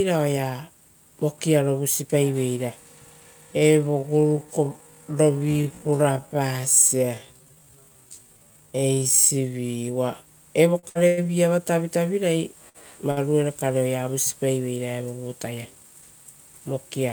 oea vokiaro vusipaiveira, evo gurukorovi purapasia. Eisivi uva evo karevi-iava tavitavirai oea vusipaiveira evo vutaia.